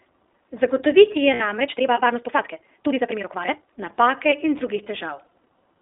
Zagotoviti je namreč treba varnost posadke, tudi za primer okvare, napake in drugih težav.